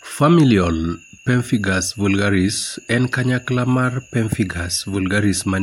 Familial pemphigus vulgaris en kanyakla mar pemphigus vulgaris